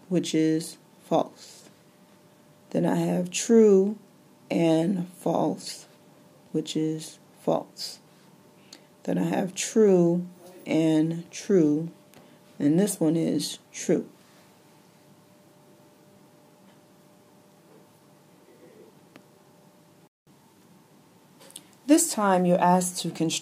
which is false. Then I have true and false, which is false. Then I have true and true, and this one is true. This time you're asked to